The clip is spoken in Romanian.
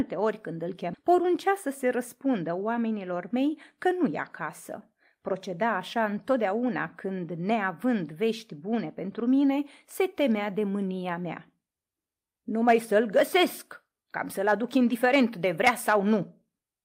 ori când îl chemam poruncea să se răspundă oamenilor mei că nu e acasă. Proceda așa întotdeauna când, neavând vești bune pentru mine, se temea de mânia mea. Numai să-l găsesc, cam să-l aduc indiferent de vrea sau nu,